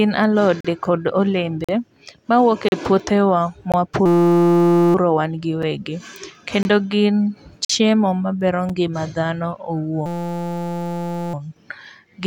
gin alode kod olembe ma wuok e puothewa mwa puro wan gi wegi. Kendo gin chiemo ma gero ngima dhano owuon.